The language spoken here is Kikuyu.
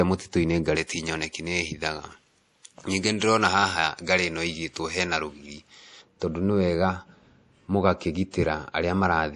mũtitũ-inĩ ngarĩ ti nyoneki nĩ ĩhithaga, ningĩ nĩ ndĩrona haha ngarĩ ĩno ĩigĩtwo hena rũgiri, tondũ nĩ wega mũgakĩgitĩra arĩa marathiĩ